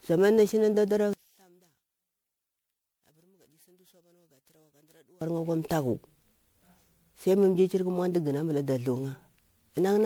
zaman na shina nata ra thamɗa abur mu gadi ra sintu su apani wa gaturawa kan ɗuwa 'ya akwa thaku sai mjirjini muntu ghana ambula ɗa thu'ya nan